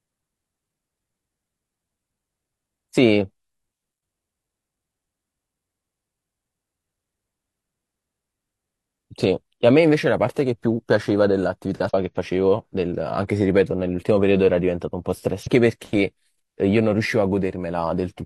Sì, Sì, e a me invece la parte che più piaceva dell'attività che facevo, del- anche se ripeto, nell'ultimo periodo era diventato un po' stressante, anche perché eh, io non riuscivo a godermela del